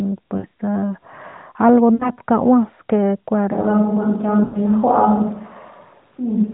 pues a algo nep kauaus ke kua ru njuy dabugan kiauguan najuaudan